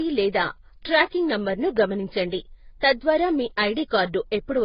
లేదా ట్రాకింగ్ నంబర్ను గమనించండి, తద్వారా మీ ఐడి కార్డు ఎప్పుడు